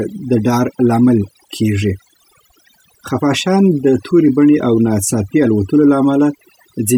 د ډار لامل کېږي. خفاشان د تورې بڼې او ناڅاپي الوتلو له امله ځینې